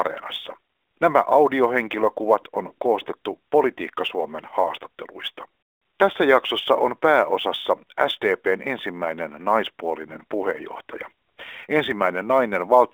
Areenassa. Nämä audiohenkilökuvat on koostettu Politiikka Suomen haastatteluista. Tässä jaksossa on pääosassa SDPn ensimmäinen naispuolinen puheenjohtaja, ensimmäinen nainen